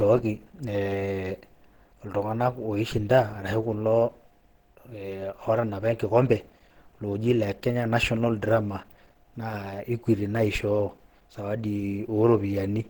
ishooki e ltung'anak oi shinda, arashu kulo otanapa enkikompe, looji le Kenya National Drama. Naa Equity naishoo, sawadi oropiyiani.